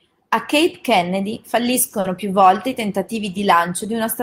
A Cape Kennedy falliscono più volte i tentativi di lancio di una